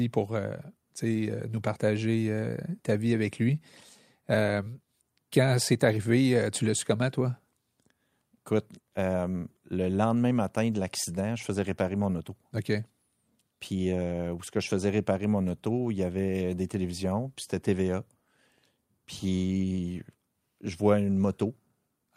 pour euh, nous partager euh, ta vie avec lui. Euh, quand c'est arrivé, tu l'as su comment, toi? Écoute, le lendemain matin de l'accident, je faisais réparer mon auto. OK. Puis, où ce que je faisais réparer mon auto, il y avait des télévisions, puis c'était TVA. Puis, je vois une moto.